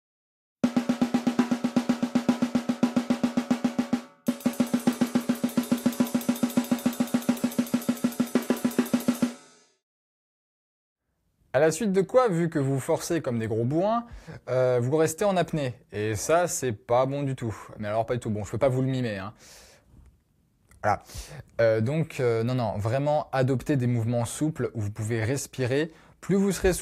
À la suite de quoi, vu que vous forcez comme des gros bourrins, euh, vous restez en apnée. Et ça, c'est pas bon du tout. Mais alors pas du tout, bon, je peux pas vous le mimer. Hein. Voilà. Euh, donc, euh, non, non, vraiment adoptez des mouvements souples où vous pouvez respirer. Plus vous serez